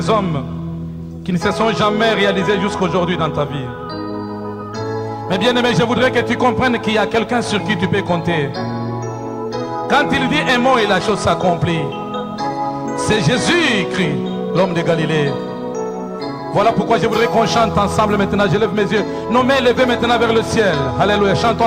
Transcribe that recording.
hommes qui ne se sont jamais jusqu'à aujourd'hui dans ta vie. Mais bien aimé, je voudrais que tu comprennes qu'il y a quelqu'un sur qui tu peux compter. Quand il dit un mot et la chose s'accomplit, c'est jésus crie, l'homme de Galilée. Voilà pourquoi je voudrais qu'on chante ensemble maintenant. Je lève mes yeux. Nos mains levées maintenant vers le ciel. Alléluia. Chantons